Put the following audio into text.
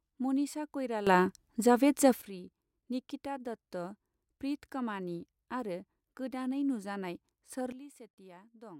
मनीषा क'इराला, जावेद जाफ्री, निकिता दत्त, प्रित कमानी आरो गोदानै नुजानाय शर्ली सेतिया दं।